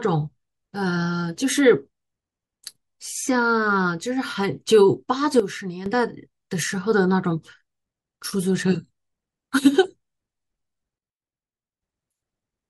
种，呃，就是像就是很九八九十年代的时候的那种出租车，